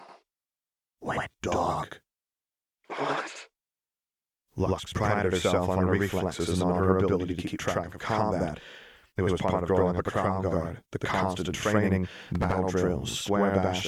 Wet dog. What? Lux prided herself on her reflexes and on her ability to keep track of combat. It was part of growing up a crown guard, the constant training, battle drills, square bashing,